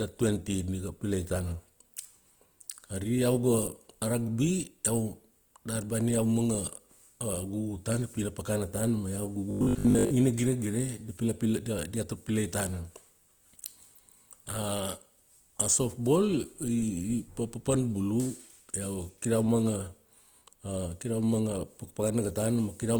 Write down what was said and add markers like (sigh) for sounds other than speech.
twenty di ga pilai tana. Ari iau ga, a ragby, iau, dari ba ni iau ga manga gugu tana pi na pakana tana ma iau gugu pi na giregire, da pilapilai, diata pilapilai tana. (hesitation) A soft ball i papan bulu. Iau kir iau mainga, kir iau manga, kir iau manga pakana tana, ma kir iau